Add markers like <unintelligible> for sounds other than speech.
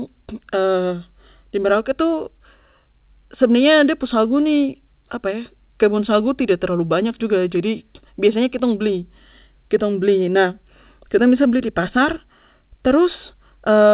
<hesitation> di merauke tuh <unintelligible> de pu sagu nih apa <hesitation> kebun sagu tidak terlalu banyak juga <hesitation> jadi biasa kitong beli kitong beli nah kadang sa beli dipasar terus